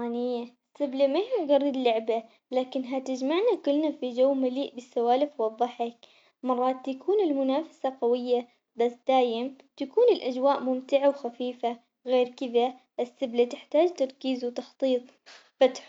تبلا ما هي مجرد لعبة لكنها تجمعنا كلنا في جو مليء بالسوالف والضحك، مرات تكون المنافسة قوية بس دايم تكون الأجواء ممتعة وخفيفة غير كذا السبلة تحتاج تركيز وتخطيط، بتحس